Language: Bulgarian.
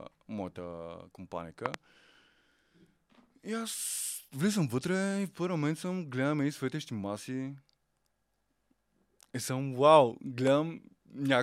моята компаника. И аз влизам вътре и в първи момент съм, гледам и светещи маси. И съм, вау, гледам